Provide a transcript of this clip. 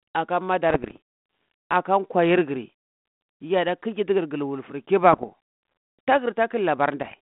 aka madar gari aka nwarir gari yada khegitagari wulfur kibaku tagar ta kalh labana ndeh